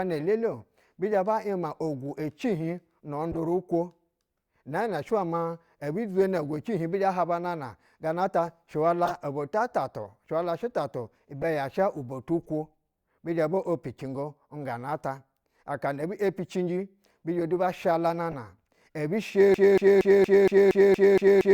gana lele-o, bi zhɛ ba yima ogwu ecihiy nunduru kwo nana shɛ wɛma ebu zweni wuchihin bizhɛ ɛhabanana gana ta shiwala obotu atatu shiwala shi tatu ibɛ yasha ubotu ukwo bizhɛ bo opcingo n ngana ta. Akana ebi epicinji bizhɛ du ba shalanana ebi sheri